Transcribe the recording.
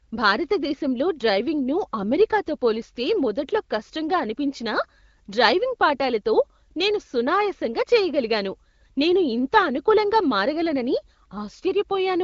భారతదేశంలో డ్రైవింగ్ను అమెరికాతో పోలిస్తే మొదట్లో కష్టంగా అనిపించినా, డ్రైవింగ్ పాఠాలతో, నేను సునాయాసంగా చేయగలిగాను. నేను ఇంత అనుకూలంగా మారగలనని ఆశ్చర్యపోయాను!